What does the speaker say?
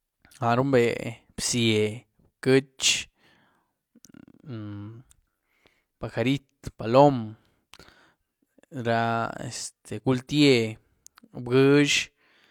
Áh rumbé bzié, bc'chy, mm- pajarit', palóm, ra este guúltyie, bîx,